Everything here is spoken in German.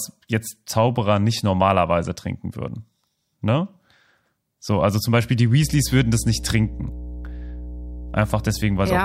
jetzt Zauberer nicht normalerweise trinken würden. Ne? So, also zum Beispiel die Weasleys würden das nicht trinken. Einfach deswegen, weil es ja,